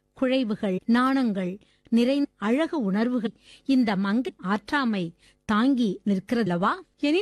குழைவுகள் நாணங்கள் நிறைந்த அழகு உணர்வுகளை இந்த மங்கையின் ஆற்றாமை தாங்கி நிற்கிறதல்லவா